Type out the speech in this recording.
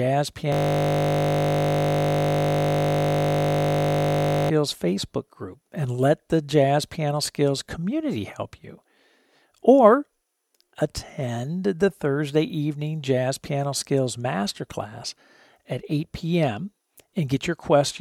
jazz piano Skills Facebook group and let the Jazz Piano Skills community help you. Or attend the Thursday evening Jazz Piano Skills Masterclass at 8 p.m. and get your questions